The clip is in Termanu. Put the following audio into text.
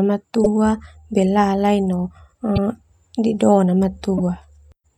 matua belalai no dido na matua.